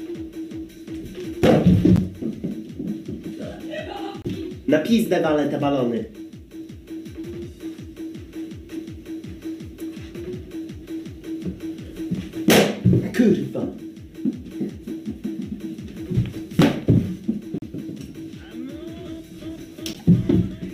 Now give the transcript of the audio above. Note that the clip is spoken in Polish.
Na pizdę wale te balony. Kurwa.